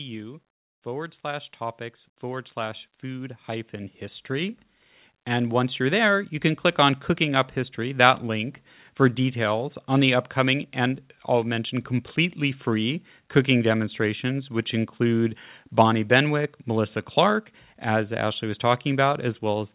forward slash topics forward slash food hyphen history. And once you're there, you can click on Cooking Up History, that link, for details on the upcoming and I'll mention completely free cooking demonstrations, which include Bonnie Benwick, Melissa Clark, as Ashley was talking about, as well as